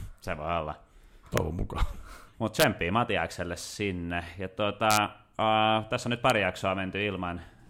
Se voi olla. Toivon mukaan. Mutta tsemppii Matiakselle sinne. Ja tuota, uh, tässä on nyt pari jaksoa menty ilman